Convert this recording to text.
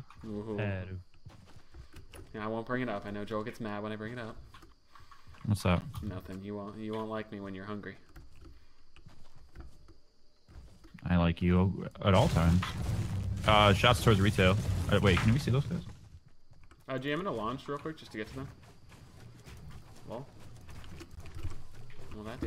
Pad. Yeah, I won't bring it up. I know Joel gets mad when I bring it up. What's up? Nothing. You won't. You won't like me when you're hungry. like you at all times. Uh, shots towards retail. Uh, wait, can we see those guys? Uh, G, I'm gonna launch real quick just to get to them. Well, well, that